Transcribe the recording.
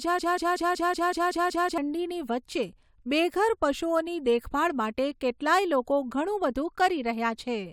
બીજા ઠંડીની વચ્ચે બેઘર પશુઓની દેખભાળ માટે કેટલાય લોકો, ઘણું બધું કરી રહ્યા છે.